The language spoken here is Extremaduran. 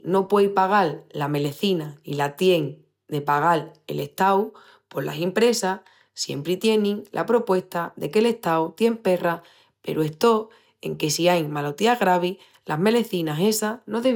no puei pagal la melecina i la tien de pagal el Estau pos las impresas siempri tienin la propuesta de que l'Estau tien perras peru estó en que si ain malotías gravis, las melecinas essas no